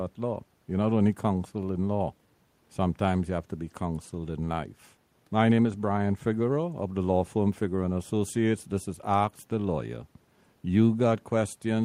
at law. You're not only counsel in law, sometimes you have to be counseled in life. My name is Brian Figueroa of the law firm Figueroa and Associates. This is Ask the Lawyer. You got questions,